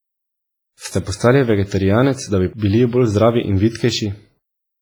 Ste postali vegetarijanec, da bi bili bolj zdravi in vitkejši?